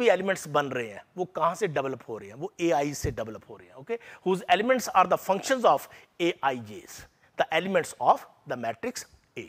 भी एलिमेंट्स बन रहे हैं वो कहाँ से डेवलप हो रहे हैं वो ए से डेवलप हो रहे हैं okay whose elements are the functions of a i j's the elements of the matrix A